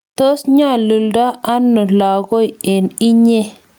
tos nyolundo ano lagoi eng inye?